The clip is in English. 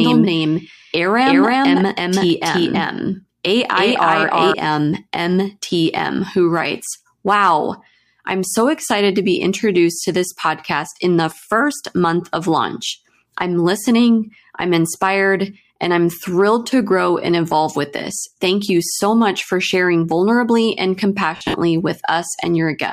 name ARAMMTM, A I R A M M T M, who writes, Wow, I'm so excited to be introduced to this podcast in the first month of launch. I'm listening, I'm inspired, and I'm thrilled to grow and evolve with this. Thank you so much for sharing vulnerably and compassionately with us and your